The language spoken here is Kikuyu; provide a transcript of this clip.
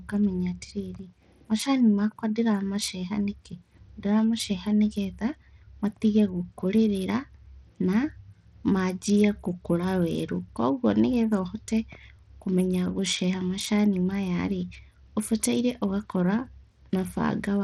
ũkamenya atĩrĩrĩ, macani makwa ndĩramaceha nĩkĩ? Ndiramaceha nĩgetha matige gũkũrĩrĩra na manjie gũkũra werũ. Koguo nĩgetha ũhote kũmenya gũceha macani maya-rĩ, ũbataire ũgakora na banga